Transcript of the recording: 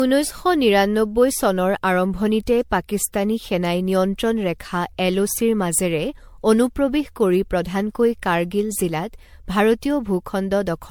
ঊনৈছ শ নিৰান্নব্বৈ চনৰ আৰম্ভণিতে পাকিস্তানী সেনাই নিয়ন্ত্ৰণ ৰেখা এলঅ'চিৰ মাজেৰে অনুপ্ৰৱেশ কৰি প্ৰধানকৈ কাৰ্গিল জিলাত ভাৰতীয় ভূখণ্ড দখল